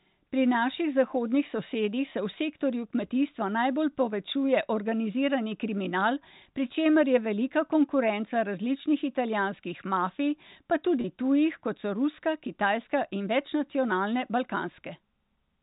Pri naših zahodnih sosedih se v sektorju kmetijstva najbolj povečuje organizirani kriminal, pri čemer je velika konkurenca različnih italijanskih mafij, pa tudi tujih, kot so ruska, kitajska in večnacionalne balkanske.